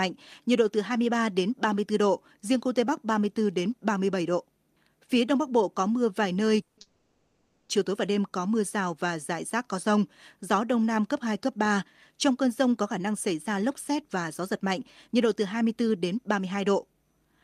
mạnh, nhiệt độ từ 23 đến 34 độ, riêng khu Tây Bắc 34 đến 37 độ. Phía Đông Bắc Bộ có mưa vài nơi, chiều tối và đêm có mưa rào và rải rác có rông. Gió Đông Nam cấp 2, cấp 3. Trong cơn rông có khả năng xảy ra lốc xét và gió giật mạnh, nhiệt độ từ 24 đến 32 độ.